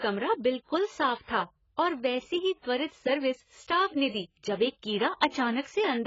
कमरा बिलकुल साफ था, और वैसी ही त्वरित सर्विस स्टाफ ने दी जब एक कीड़ा अचानक से अंदर